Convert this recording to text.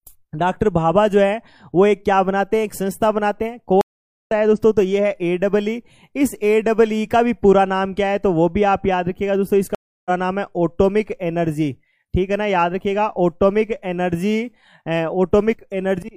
doctor Bhabha जो है वो एक क्या बनाते हैं एक संस्था बनाते हैं कौन है दोस्तों तो ये है ए डबल ई इस ए डबल ई का भी पूरा नाम क्या है तो वो भी आप याद रखिएगा दोस्तों इसका पूरा नाम है ऑटोमिक एनर्जी ठीक है ना याद रखिएगा ऑटोमिक एनर्जी ऑटोमिक एनर्जी